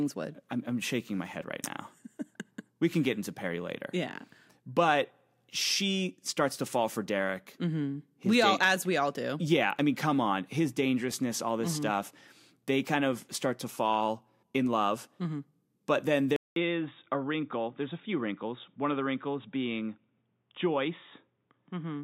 Kingswood. I'm, I'm shaking my head right now we can get into Perry later. Yeah. But she starts to fall for Derek. Mm-hmm. We da- all, as we all do. Yeah. I mean, come on. His dangerousness, all this mm-hmm. stuff. They kind of start to fall in love. Mm-hmm. But then there is a wrinkle. There's a few wrinkles. One of the wrinkles being Joyce, mm-hmm.